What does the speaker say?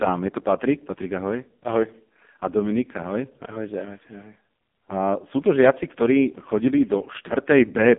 Je to Patrik. Patrik, ahoj. Ahoj. A Dominik, ahoj. Ahoj, ahojte, ahoj. A sú to žiaci, ktorí chodili do 4. B,